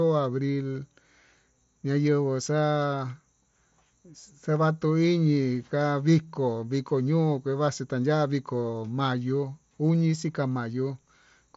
yo'ó abril ña'a yenguo xa'a xeyuó kuatuu indii inka vikó vikó ño'o ndevaxe taña'a ko'o mayó, uñi xika mayó